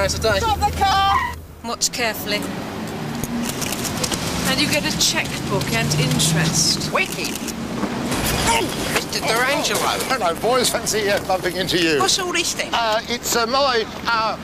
hours a day. Stop the car! Watch carefully. And you get a checkbook and interest. Wicked! Hello, boys. Fancy uh, bumping into you. What's all this then? Uh, it's uh, my, uh,